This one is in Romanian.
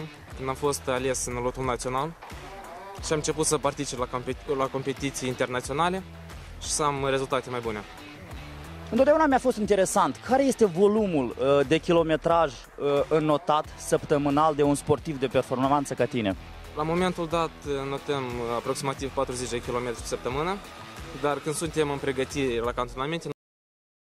când am fost ales în lotul național și am început să particip la, competi- la competiții internaționale și să am rezultate mai bune. Întotdeauna mi-a fost interesant care este volumul uh, de kilometraj uh, înnotat săptămânal de un sportiv de performanță ca tine. La momentul dat uh, notăm uh, aproximativ 40 de km pe săptămână dar când suntem în pregătire la cantonamente, 70.